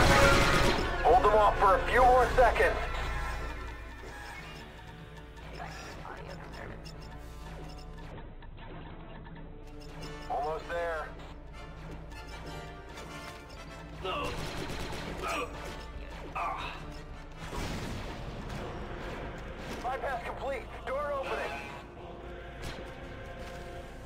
Hold them off for a few more seconds. Almost there. No. No. Ah. Bypass complete. Door opening.